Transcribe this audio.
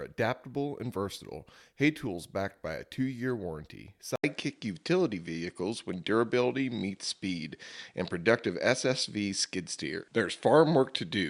adaptable and versatile. Hay tools backed by a two year warranty. Sidekick utility vehicles when durability meets speed. And productive SSV skid steer. There's farm work to do.